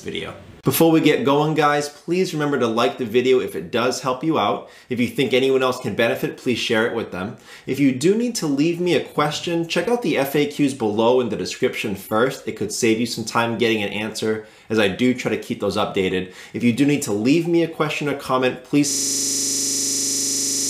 video. Before we get going, guys, please remember to like the video if it does help you out. If you think anyone else can benefit, please share it with them. If you do need to leave me a question, check out the FAQs below in the description first. It could save you some time getting an answer as I do try to keep those updated. If you do need to leave me a question or comment, please